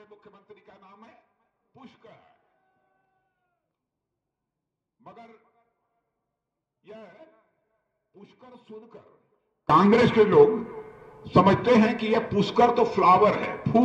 मुख्यमंत्री का नाम है पुष्कर मगर यह पुष्कर सुनकर कांग्रेस के लोग समझते हैं कि यह पुष्कर तो फ्लावर है